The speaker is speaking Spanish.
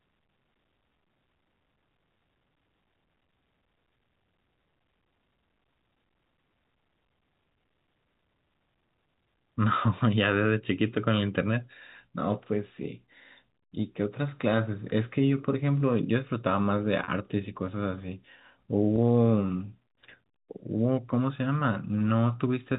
No, ya desde chiquito con el internet. No, pues sí. ¿Y qué otras clases? Es que yo, por ejemplo, yo disfrutaba más de artes y cosas así. Hubo, hubo, ¿cómo se llama? ¿No tuviste